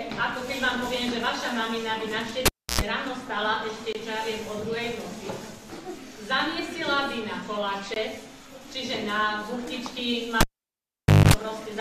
ako keď vám poviem, že vaša mamina by na štedrý ráno stala ešte, čarien od druhej noci. Zamiesila by na koláče, čiže na buchtičky proste